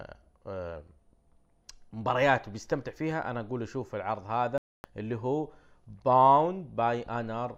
مباريات وبيستمتع فيها انا اقول شوف العرض هذا اللي هو باوند باي انر